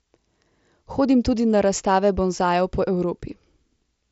Hodim tudi na razstave bonsajev po Evropi.